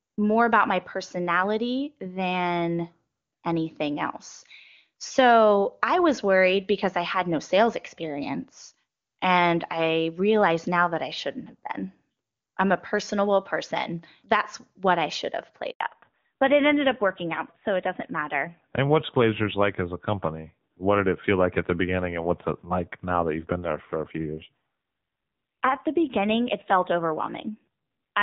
more about my personality than anything else. So I was worried because I had no sales experience. And I realize now that I shouldn't have been. I'm a personable person. That's what I should have played up. But it ended up working out, so it doesn't matter. And what's Glazers like as a company? What did it feel like at the beginning, and what's it like now that you've been there for a few years? At the beginning, it felt overwhelming. I